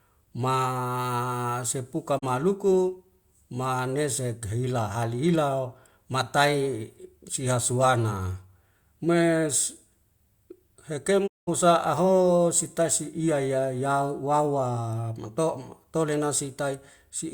ma sepuka ka maluku manesek hei la hali ila o matae sihasuana mes heke mu usa'aho sitai si iya ya yau wawa mato' matolenasi tai si